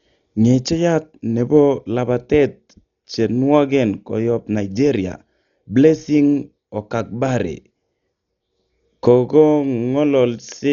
Ngecheyat nebo labatet chenwogen koyob Nigeria, Blessing Okagbare, kogongololseji